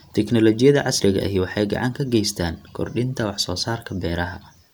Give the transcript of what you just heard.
Tignoolajiyada casriga ahi waxay gacan ka geystaan ??kordhinta wax soo saarka beeraha.